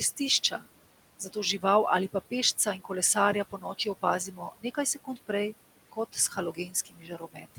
cestišča, zato žival ali pa pešca in kolesarja ponoči opazimo nekaj sekund prej kot s halogenskimi žarometi.